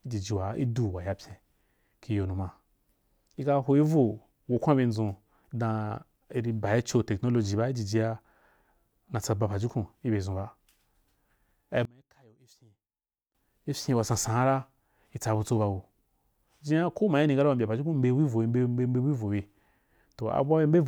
jiji waa idu wa yapyim kiyo numa, ika hoivo wokwan benzun da’a iri baicho technology ba ijija na tsa pajukum ibezunba, aima ikayo kin ifyin, wasansan’ara itsa buyso na’u jin’a ko uma yani kara uri mbya pajukun mbei bui vo be mbeimbei mbeibu ivobe. toh abua be mbei bo